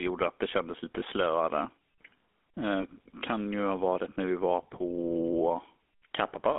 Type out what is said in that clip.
gjorde att det kändes lite slöare. Eh, kan ju ha varit när vi var på Kappa Bar.